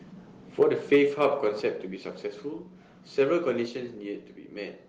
for the faith hub concept to be successful several conditions near to be met